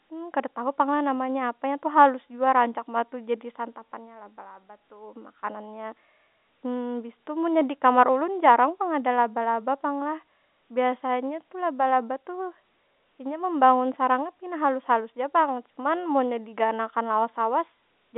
kada tahu pang lah namanya apa, nya tu halus jua. Rancak ma tu jadi santapannya laba- laba tu, makanannya. Bis tu munnya di kamar ulun, jarang pang ada laba- laba pang lah. Biasanya laba- laba tu, inya membangun sarangnya pina halus- halus ja pang. Cuman, munnya diganakan lawas- lawas